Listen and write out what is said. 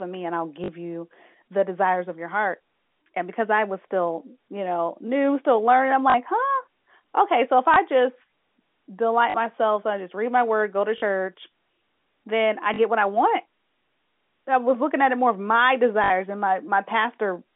in me and I'll give you the desires of your heart. And because I was still, you know, new, still learning, I'm like, huh? Okay, so if I just delight myself, so I just read my word, go to church, then I get what I want. I was looking at it more of my desires and my my pastor